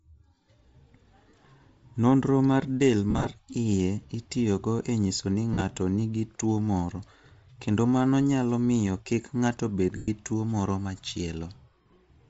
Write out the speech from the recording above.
Nonro mar del mar iye itiyogo e nyiso ni ng'ato nigi tuwo moro, kendo mano nyalo miyo kik ng'ato bed gi tuo moro machielo.